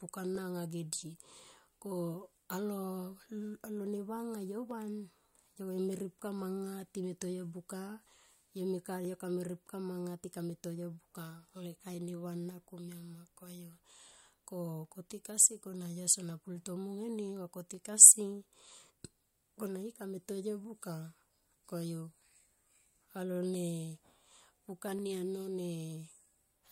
pukana anga ge di. Ko angalo ne va anga yo van yome ripka manga time to yo buka yo kame ripka manga ti kame to yo buka anga lone kain neva anga komia nama, ko kotik asi kongana yo sona pultomun eni. Kotik asi i kabe me to yo buka koyu alo ne pukani ano ne